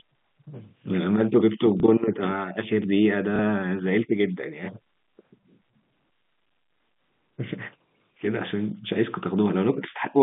لما انتوا جبتوا الجول بتاع اخر دقيقة ده زعلت جدا يعني كده عشان مش عايزكم تاخدوها لو كنتوا تستحقوها